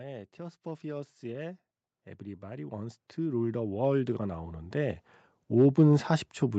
티어스 퍼 피어스의 Everybody Wants to Rule the World가 나오는데 5분 40초 분량의